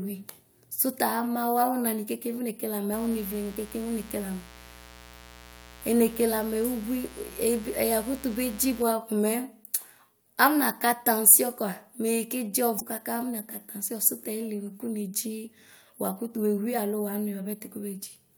wewii, suta amawu awunani kekem fone keleamɛ, awunevleni kekem fone keleamɛ. Enekeleamɛ ubui e eyebui yakutu bedʒi bua komɛ avɔnaka taŋsiɔ koa meekeɖzi kakaafɔ naka taŋsiɔ sutele nu kuneɖzi. Wakuthewi alo wanui bapɛti kubeɖzi.